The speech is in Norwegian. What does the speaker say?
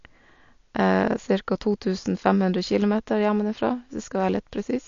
Cirka to tusen fem hundre kilometer hjemmefra, hvis vi skal være litt presis.